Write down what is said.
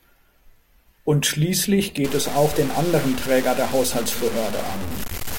Und schließlich geht es auch den anderen Träger der Haushaltsbehörde an.